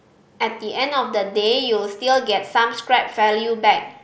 at the end of the day you'll still get some scrap value back